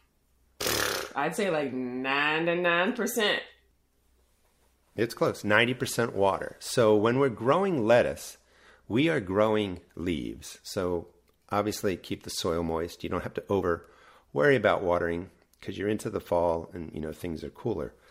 I'd say like 99%. It's close, 90% water. So when we're growing lettuce, we are growing leaves. So obviously keep the soil moist. You don't have to over worry about watering because you're into the fall and you know things are cooler.